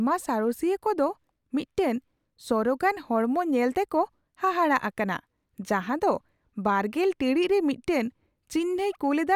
ᱥᱟᱬᱮᱥᱤᱭᱟᱹ ᱠᱚ ᱫᱚ ᱢᱤᱫᱴᱟᱝ ᱥᱚᱨᱚᱜᱟᱱ ᱦᱚᱲᱢᱚ ᱧᱮᱞ ᱛᱮᱠᱚ ᱦᱟᱦᱟᱲᱟᱜ ᱟᱠᱟᱱᱟ ᱡᱟᱦᱟᱸ ᱫᱚ ᱒᱐ ᱴᱤᱲᱤᱡ ᱨᱮ ᱢᱤᱫᱴᱟᱝ ᱪᱤᱱᱦᱟᱹᱭ ᱠᱩᱞ ᱮᱫᱟ